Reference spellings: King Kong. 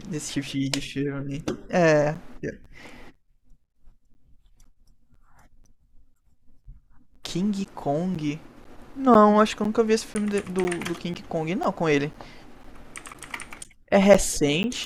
desse tipo de- de filme. É. King Kong? Não, acho que eu nunca vi esse filme de- do, do King Kong, não, com ele. É recente?